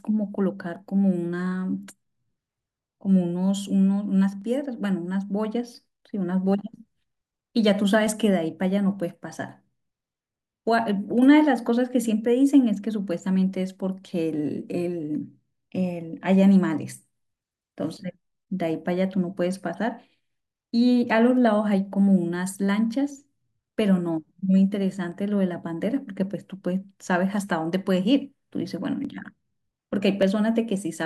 como colocar como una, como unos, unos, unas piedras, bueno, unas boyas, sí, unas boyas, y ya tú sabes que de ahí para allá no puedes pasar. O Una de las cosas que siempre dicen es que supuestamente es porque el, el, el- hay animales. Entonces, de ahí para allá tú no puedes pasar. Y a los lados hay como unas lanchas, pero Mm. no, muy interesante lo de las banderas, porque pues tú pues, sabes hasta dónde puedes ir. Tú dices, bueno, ya, porque hay personas de que sí